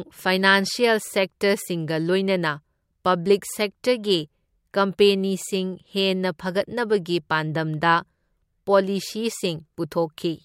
Financial ꯁꯦꯛꯇꯔꯁꯤꯡꯒ ꯂꯣꯏꯅꯅ public ꯁꯦꯛꯇꯔꯒꯤ ꯀꯝꯄꯦꯅꯤꯁꯤꯡ ꯍꯦꯟꯅ ꯐꯒꯠꯅꯕꯒꯤ ꯄꯥꯟꯗꯝꯗ ꯄꯣꯂꯤꯁꯤꯁꯤꯡ ꯄꯨꯊꯣꯛꯈꯤ꯫